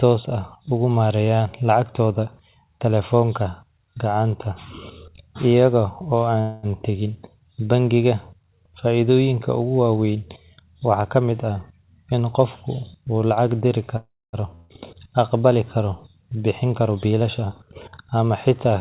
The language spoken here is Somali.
toos ah ugu mareeyan telefonka gacanta, qofka lacag diri karo aqbali karo ama xitaa